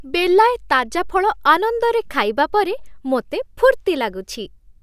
ବେଲାଏ ତାଜା ଫଳ ଆନନ୍ଦରେ ଖାଇବା ପରେ ମୋତେ ଫୁର୍ତ୍ତି ଲାଗୁଛି ।